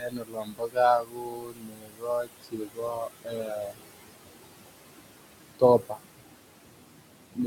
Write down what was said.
en olon bo gaa ko nego chebo dopa